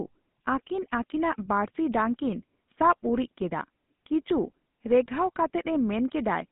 ᱟᱠᱤᱱ ᱟᱠᱤᱱ ᱟᱜ ᱵᱟᱬᱥᱤ ᱰᱟᱝ ᱠᱤᱱ ᱥᱟᱵ ᱩᱨᱤᱡ ᱠᱮᱫᱟ ᱾ᱠᱤᱪᱩ ᱨᱮᱜᱷᱟᱣ ᱠᱟᱛᱮᱫ ᱮ ᱢᱮᱱ ᱠᱮᱫᱟᱭ